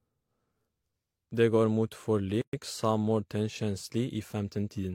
- Det går mot forlik, sa Morten Kjensli i 15-tiden.